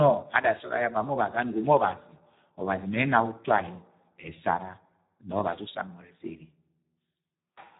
nọ ade sọọd aba ma Obazi anugo ma Obazi, Obazi mẹ ẹna utu ayọ esara ne Ọbazi usọng mọ urẹ sẹ erẹ.